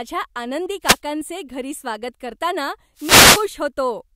माझ्या आनंदी काकांचे घरी स्वागत करताना मी खुश होतो.